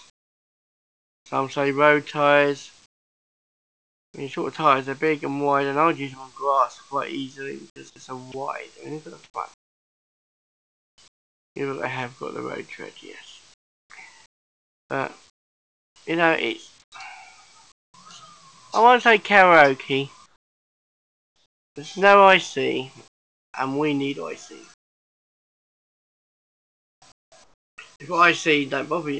Some say road tires. When you short tires, they're big and wide, and I'd use them on grass quite easily because they're so wide. I mean, look at the front. You know, they have got the road tread, yes. But, you know, it's... I want to say karaoke. There's no IC, and we need IC. If IC don't bother